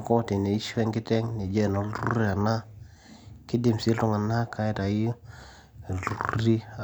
teneisho enkiteng neji enolturrur ena kidim sii iltung'anak aitai ilturruri